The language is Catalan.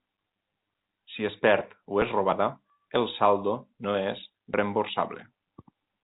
Si es perd o és robada, el saldo no és reemborsable.